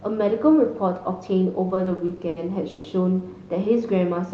a medical report obtained over the weekend had showed that his grandmother